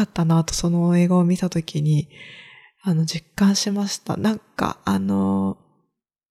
ったなとその映画を見た時にあの実感しましたなんかあの